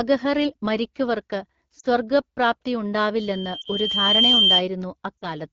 മഗഹറില്‍ മരിക്കുവർക്ക് സ്വർഗ്ഗപ്രാപ്തിയുണ്ടാവില്ലെന്ന് ഒരു ധാരണയുണ്ടായിരുന്നു അക്കാലത്ത്.